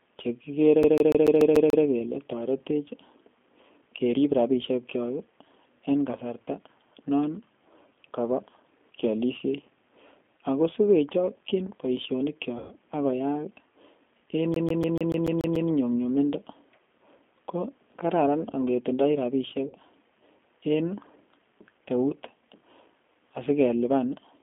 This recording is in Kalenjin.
chekikere kele toretech kerib rabisiekyok en kasarta non kobo kiolisiei. Ago sikechokyin boisionikyok ak koyaak en nyumnyumindo ko karan ingetindoi rabisiek en eut asikelipan